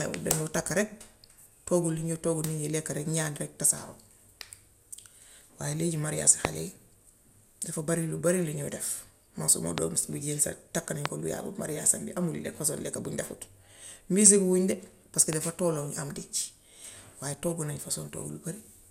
xew, dañoo takk rekk togg li ñoo togg nit ñi rekk ñaag rekk tasaaroo. Waaye léegi mariyaas xale yi dafa bari lu ñoo def. Man suma doom bu jigéen takk nañu ko lu yàggul. Mariyaasam amul façon lekka bu ñu deful paska dafa tollon ñu am dëj. Waaye togg nañ façon togg yu bari